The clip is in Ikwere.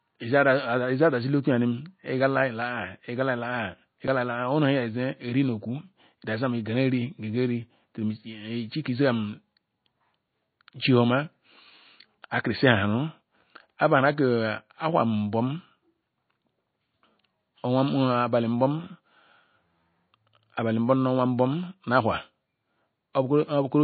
iza iza daziri izukam igala ilaha igala ilaha zwere izo deh eri no oku megere eri echeck izu-am chioma ayi boma nbom owah nbom abali nbom noh owah nbom na-ahua obukere